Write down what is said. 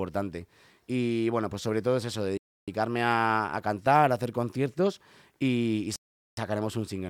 importante. Y bueno, pues sobre todo es eso, dedicarme a, cantar, a hacer conciertos y, y, sacaremos un single